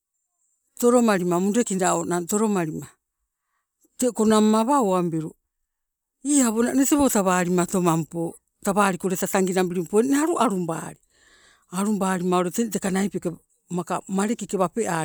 tolomalima mudekina, mudekina onang tolomalima te konamma ule awa owambilu erh awonane tewo tawalimatomampo tawaliko leta taginabilimpo eng nalo alubali. Alubalima ule teng teka naipe ke maka malekei wapealitoko